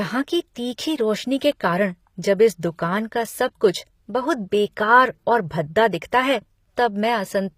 यहाँ की तीखी रोशनी के कारण जब इस दुकान का सब कुछ बहुत बेकार और भद्दा दिखता है तब मैं असंतोष